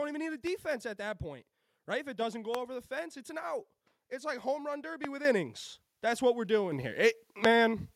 don't even need a defense at that point, right? If it doesn't go over the fence, it's an out. It's like home run derby with innings. That's what we're doing here. It man,